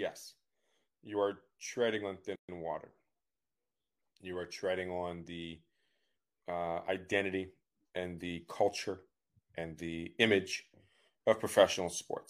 yes, you are treading on thin water. You are treading on the uh, identity and the culture and the image of professional sports.